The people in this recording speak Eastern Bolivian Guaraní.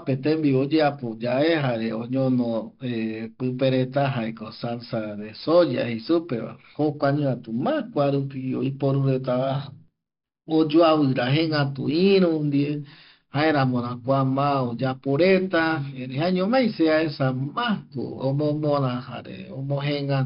tembiu oyeapo yae jae jare oñono pƚpe reta jaeko salsa de soya jei supeva jokuañoatu ma kuarupi oiporu retava oyoavira jegatu iru ndie jaeramora ma kua oyapo reta erei jaeñomai se aesa mako omomora jare omojegatuva